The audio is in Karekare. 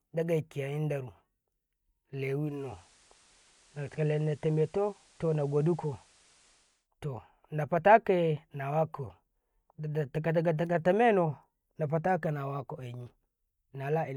dagai kiyayi darule winnau na kale to nata metau to na godukau to nafatako na wakauto gata gata menau nafa taka nawaka ƙwayin nala